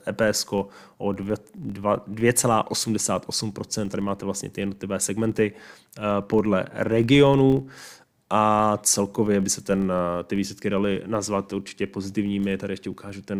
EPS o 2,88%, tady máte vlastně ty jednotlivé segmenty podle regionu a celkově by se ten, ty výsledky daly nazvat určitě pozitivními. Tady ještě ukážu ten